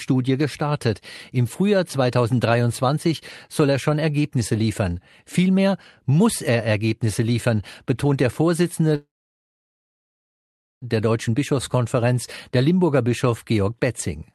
gestartet. Im Frühjahr 2023 soll er schon Ergebnisse liefern. Vielmehr muss er Ergebnisse liefern, betont der Vorsitzende der Deutschen Bischofskonferenz, der Limburger Bischof Georg Betzing.